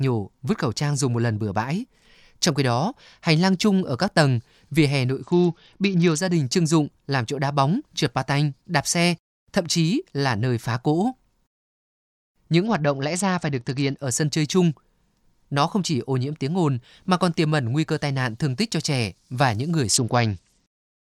nhổ, vứt khẩu trang dùng một lần bừa bãi. Trong khi đó, hành lang chung ở các tầng, vỉa hè nội khu bị nhiều gia đình trưng dụng làm chỗ đá bóng, trượt patanh, đạp xe, thậm chí là nơi phá cỗ. Những hoạt động lẽ ra phải được thực hiện ở sân chơi chung – nó không chỉ ô nhiễm tiếng ồn mà còn tiềm ẩn nguy cơ tai nạn thương tích cho trẻ và những người xung quanh.